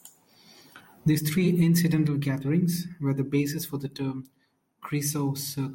These three incidental gatherings were the basis for the term "Kreisau Circle".